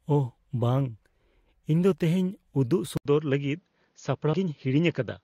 ᱳᱦ ᱵᱟᱝ! ᱤᱧ ᱫᱚ ᱛᱮᱦᱮᱧ ᱩᱫᱩᱜ ᱥᱚᱫᱚᱨ ᱞᱟᱹᱜᱤᱫ ᱥᱟᱯᱲᱟᱜᱤᱧ ᱦᱟᱹᱲᱤᱧ ᱟᱠᱟᱫᱟ ᱾